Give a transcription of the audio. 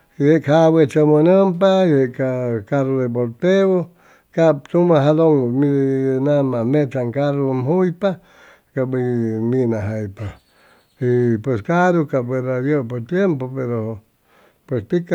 yeg jawu chʉmʉnʉmpa yeg ca carru de volteu cap tumʉ jalʉŋmʉ mit ʉm mechaŋ carru ʉm juypa cap hʉy minajaypa y pues caru cap verda yʉpʉ tiempu pero pues tikas